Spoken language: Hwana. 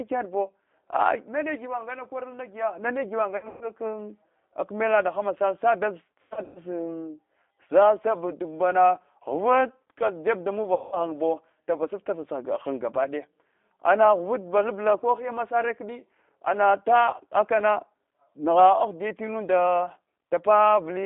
kag yadbo nana ghvan ana kor l giya nana ghvan kag melad hammal sal sad azain sasa badubanaa ghvat ka lata jeb da muvah ghan bo tavas tava ghan gabadaya ana ghvat gwaba lbla ko hiya masare ladi anat kama ngha ahdiya trmunda tapabli